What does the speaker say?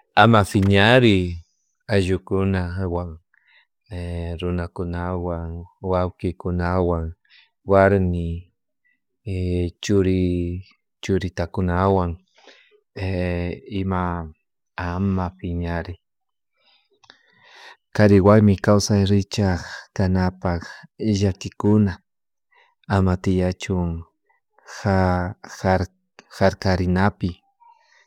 ama piñari ayallukunawan runakunaway, wakikunawan warmi churi churitakuanwan ima ama piñari kari warmi kawsay rikchay kanapak y llakikuna ama tiachun ha harkarinapi